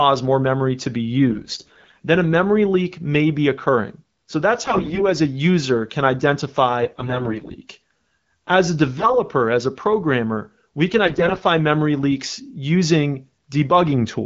more memory to be used. Then a memory leak may be occurring. So that's how you as a user can identify a memory leak. As a developer, as a programmer, we can identify memory leaks using debugging